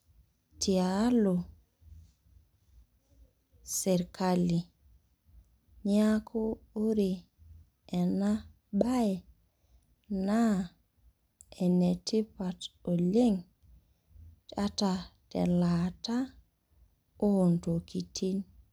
tialo serkali. Niaku ore ena bae naa enetipat oleng ata telaata oontokitin